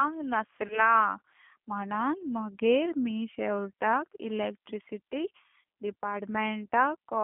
नसला म्हूनन मागेर मी शेवटाक इलेक्ट्रिसिटी डिपार्टमेंटाक कॉल